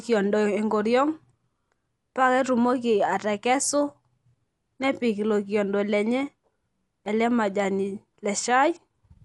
orkiondo enkoriong paketumoki atekesu nepik ilobkiondo lenye enamajani eshai